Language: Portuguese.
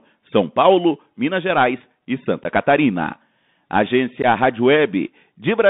São Paulo, Minas Gerais e Santa Catarina. Agência Rádio Web, de